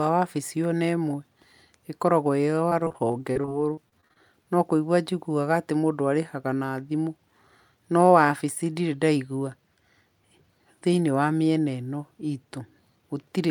wabici ona ĩmwe ĩkoragwo ĩrĩ ya rũhonge rũrũ, no kũigwa njiguaga atĩ mũndũ arihaga na thimũ, no wabici ndirĩ ndaigua thĩinĩ wa mĩena ĩno itũ gũtirĩ